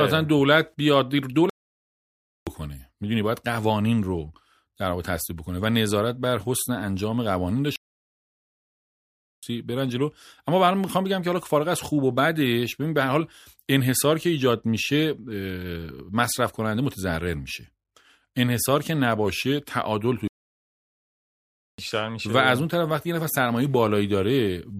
دولت بیاد دولت بکنه میدونی باید قوانین رو در واقع تصویب بکنه و نظارت بر حسن انجام قوانین داشته خصوصی برن جلو اما برام میخوام بگم که حالا فارغ از خوب و بدش ببین به حال انحصار که ایجاد میشه مصرف کننده متضرر میشه انحصار که نباشه تعادل توی و از اون طرف وقتی یه نفر سرمایه بالایی داره